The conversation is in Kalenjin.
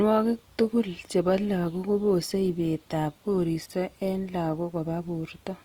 Mianwogik tugul chebo lagok kobose ibet ab koristo en lagok koba borto